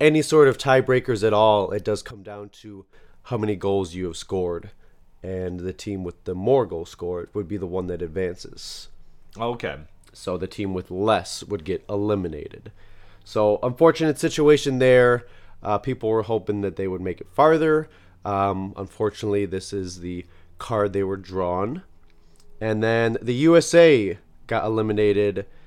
any sort of tiebreakers at all, it does come down to how many goals you have scored and the team with the more goals scored would be the one that advances. Okay. So the team with less would get eliminated. So unfortunate situation there. Uh, people were hoping that they would make it farther. Um, unfortunately, this is the card they were drawn. And then the USA got eliminated